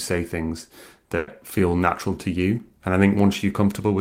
say things that feel natural to you. And I think once you're comfortable with